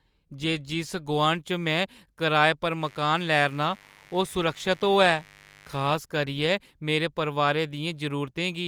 जे जिस गोआंढै च में कराए पर मकान लै 'रना आं ओह् सुरक्खत होऐ, खास करियै मेरे परोआरै दियें जरूरतें गी